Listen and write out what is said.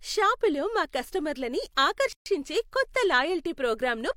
షాపులో మా కస్టమర్లని ఆకర్షించే కొత్త లాయల్టీ ప్రోగ్రామ్ను